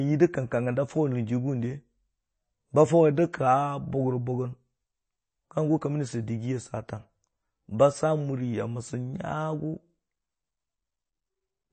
yiir də kəngkangəng də a faʊwe rə jigʊwʊn de ba faʊwʊ yiir də ka bʊgrə bʊggəng kə hangʊ ka mənni a dəgi a swetang, da swe amuri a məsɨ nyagʊ